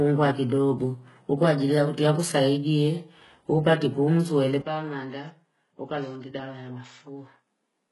yapungua kidogo ukwa ajili ngati akusaidie ukati pumzi weli pa ng'anda ukalondi dawa ya mafua.